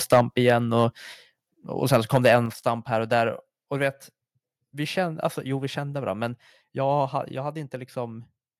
stamp igen och, och sen så kom det en stamp här och där. Och du vet, vi kände, alltså jo vi kände varandra, men jag, jag hade inte liksom,